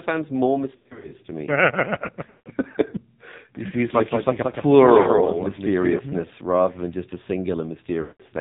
sounds more mysterious to me. he's, he's, like he's like a plural of mysteriousness mm-hmm. rather than just a singular mysterious thing.